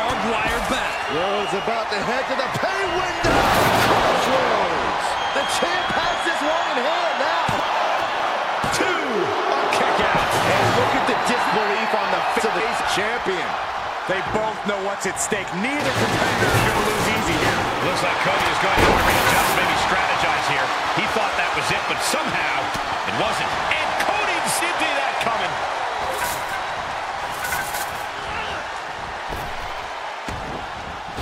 barbed wire bat. Rose oh, about to head to the pay window. Cross Rhodes. The champ has this one in hand now. Two. A kick out. And look at the disbelief on the face of the champion. They both know what's at stake. Neither competitor is going to lose easy here. Looks like Cody is going to readjust, maybe strategize here. He thought that was it, but somehow it wasn't. And